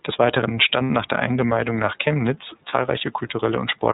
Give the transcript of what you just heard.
Des Weiteren entstanden nach der Eingemeindung nach Chemnitz zahlreiche kulturelle und sportliche